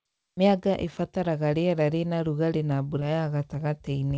Mĩanga ĩbataraga rĩera rĩna rũgarĩ na mbura ya gatagatĩ-inĩ